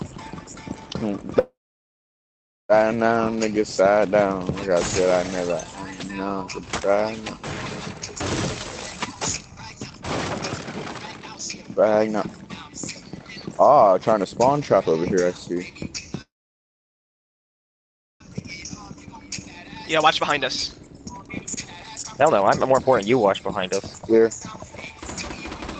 Down now, nigga, side down. Like I said, I never know to try. Bag now. Ah, oh, trying to spawn trap over here, I see. Yeah, watch behind us. Hell no, I'm more important. You watch behind us. Clear.